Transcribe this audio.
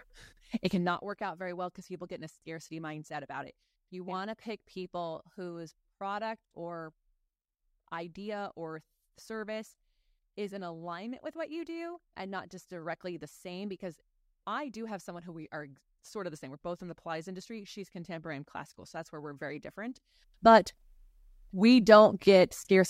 it cannot work out very well because people get in a scarcity mindset about it. You want to pick people whose product or idea or service is in alignment with what you do and not just directly the same because I do have someone who we are sort of the same. We're both in the Pilates industry. She's contemporary and classical. So that's where we're very different. But we don't get scarcity